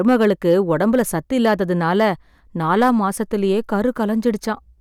மருமகளுக்கு ஒடம்புல சத்து இல்லாததுனால, நாலாம் மாசத்துலயே கரு கலஞ்சிடுச்சாம்...